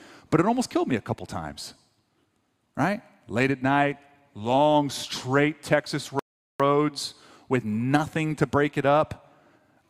but it almost killed me a couple times, right? Late at night, long, straight Texas roads with nothing to break it up,